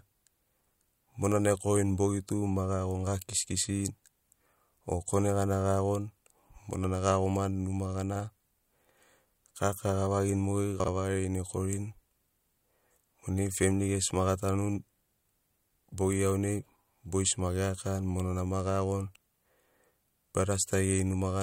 Monana ekorini bogi tu ma gaiagoni a kiskisini o kone gana gaiagoni monana gaiagomani numa gana karakara gavagirini mogeri gavarerini ekorini monai femli gesi ma gatanuni bogi iaunai bois ma gerakani monana ma gaiagoni bradas tari geri numa